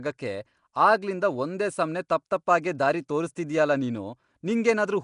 ಜಾಗಕ್ಕೆ ಆಗ್ಲಿಂದ ಒಂದೇ ಸಮ್ನೇ ತಪ್ತಪ್ಪಾಗೇ ದಾರಿ ತೋರಿಸ್ತಿದೀಯಲ ನೀನು! ನಿಂಗೇನಾದ್ರೂ